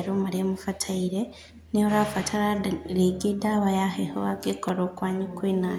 marĩa mabataire, nĩũrabatara rĩngĩ ndawa ya heho angĩkorwo kwanyu kwĩna